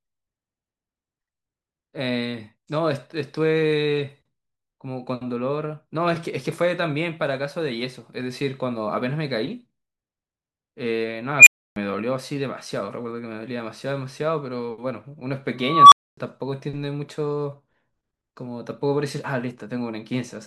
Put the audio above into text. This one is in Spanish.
eh, no, est- estuve como con dolor. No, es que, es que fue también para caso de yeso, es decir, cuando apenas me caí. Eh, nada, me dolió así demasiado. Recuerdo que me dolía demasiado, demasiado, pero bueno, uno es pequeño, tampoco entiende mucho, como tampoco por decir, ah, listo, tengo una en 15 o